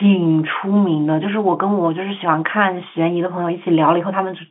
挺出名的。就是我跟我就是喜欢看悬疑的朋友一起聊了以后，他们就